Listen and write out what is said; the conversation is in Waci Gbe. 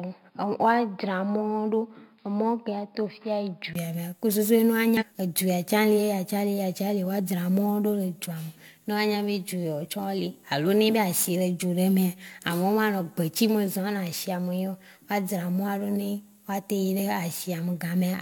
wa dzra mɔ̃ɖeo. Me ke a tso fie a yi edzua mea ku susu be wa nya edzua tsã le eya tsã le eya tsã le wa dzra mɔ̃ wo ɖo le edzua me, ne wa nya be dzu ya wo tsã le eme alo ne enyi be asi le dzu ɖe mea, ame wo ma nɔ gbe tsi me zɔ̃ a nɔ ashime yĩŋ. A dzra mɔ̃a ɖo wa te yi ɖe ashiame. Gamea